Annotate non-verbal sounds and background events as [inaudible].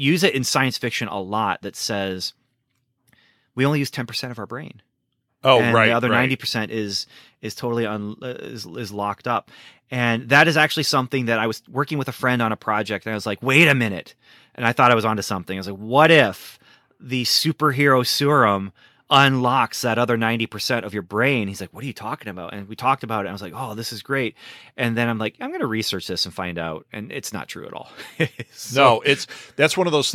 it in science fiction a lot that says we only use 10% of our brain. Oh, and right. The other ninety right. percent is is totally un, is is locked up, and that is actually something that I was working with a friend on a project, and I was like, wait a minute, and I thought I was onto something. I was like, what if the superhero serum unlocks that other 90% of your brain. He's like, What are you talking about? And we talked about it. I was like, Oh, this is great. And then I'm like, I'm going to research this and find out. And it's not true at all. [laughs] so, no, it's that's one of those